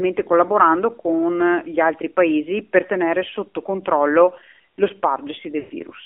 collaborando con gli altri paesi per tenere sotto controllo lo spargersi del virus.